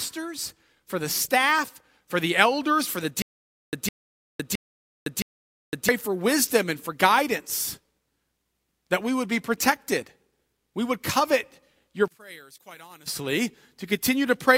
pastors, for the staff, for the elders, for the pray for wisdom and for guidance, that we would be protected. We would covet your prayers, quite honestly, to continue to pray